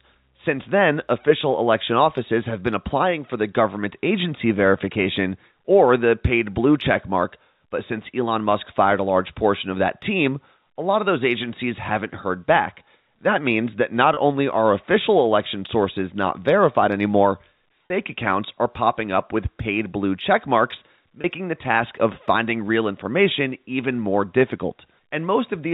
Since then, official election offices have been applying for the government agency verification or the paid blue check mark, but since Elon Musk fired a large portion of that team, a lot of those agencies haven't heard back. That means that not only are official election sources not verified anymore, fake accounts are popping up with paid blue check marks making the task of finding real information even more difficult. And most of these